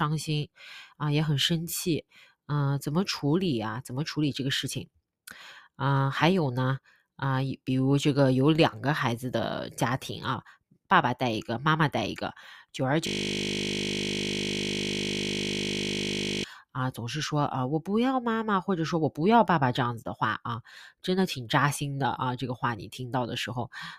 伤心啊，也很生气。嗯，怎么处理啊？怎么处理这个事情？啊，还有呢？啊，比如这个有两个孩子的家庭啊，爸爸带一个，妈妈带一个，久而久啊，总是说啊我不要妈妈，或者说我不要爸爸这样子的话啊，真的挺扎心的啊。这个话你听到的时候